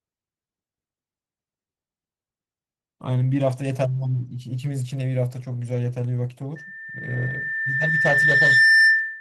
Aynen bir hafta yeterli olur. İki- İkimiz için de bir hafta çok güzel yeterli bir vakit olur. Ee, güzel bir tatil yapalım.